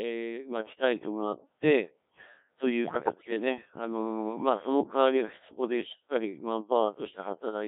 えまあ、鍛えてもらって、という形でね、あのー、まあ、その代わりはそこでしっかりマンパワーとして働